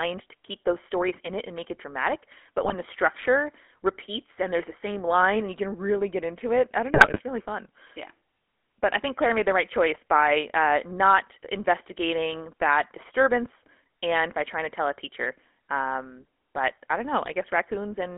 mind to keep those stories in it and make it dramatic, but when the structure repeats and there's the same line and you can really get into it, I don't know, it's really fun. Yeah. But I think Claire made the right choice by uh, not investigating that disturbance and by trying to tell a teacher. Um, but I don't know. I guess raccoons and